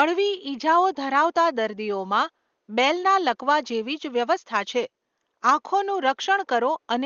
હળવી ઇજાઓ ધરાવતા દર્દીઓમાં, બેલના લકવા જેવી જ વ્યવસ્થા છે, આંખોનું રક્ષણ કરો અને